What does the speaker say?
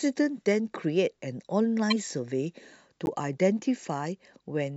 resident then created an online survey to identify when